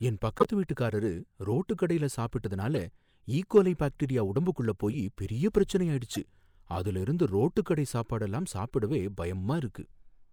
என் பக்கத்து வீட்டுக்காரரு ரோட்டுக்கடையில சாப்பிட்டதனால இ கோலை பாக்டீரியா உடம்புக்குள்ள போயி பெரிய பிரச்சனையாயிடுச்சு, அதுல இருந்து ரோட்டுக்கடை சாப்பாடெல்லாம் சாப்பிடவே பயமா இருக்கு